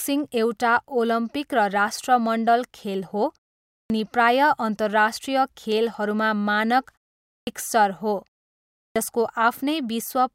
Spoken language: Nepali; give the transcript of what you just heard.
एउटा ओलम्पिक र राष्ट्रमण्डल खेल हो अनि प्राय अन्तर्राष्ट्रिय खेलहरूमा मानक फिक्स्चर हो। यसको आफ्नै विश्व